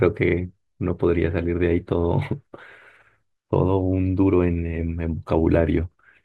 creo que uno podría salir de ahí todo, todo un duro en, en- en vocabulario.